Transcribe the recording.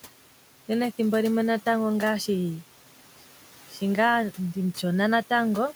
opena ethimbo limwe natango shi ngaa ndimu tshona natango,